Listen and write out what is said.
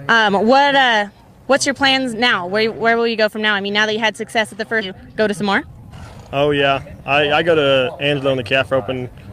um, what uh, what's your plans now? Where, where will you go from now? I mean, now that you had success at the first you go to some more? Oh, yeah. I, I go to Angelo in the calf roping